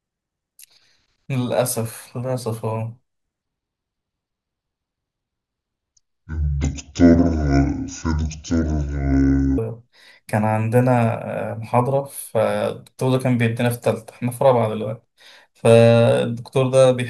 للأسف للأسف اه الدكتور في دكتور آه، كان عندنا آه، محاضرة فالدكتور ده كان بيدينا في تالتة احنا في رابعة دلوقتي فالدكتور ده